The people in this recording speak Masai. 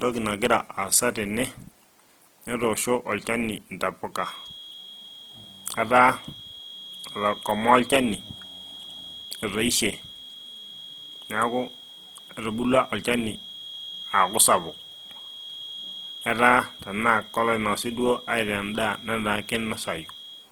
entoki nagira aasa tene netoosho olchani intapuka ataa ikomaa olchani etoishe niaku etubulua olchani aaku sapuk etaa tenaa koloinosi duo aitaa endaa netaa kinosayu.